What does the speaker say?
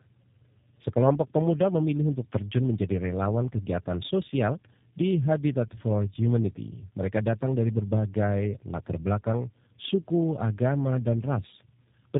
Sekelompok pemuda memilih untuk terjun menjadi relawan kegiatan sosial di Habitat for Humanity. Mereka datang dari berbagai latar belakang, suku, agama, dan ras.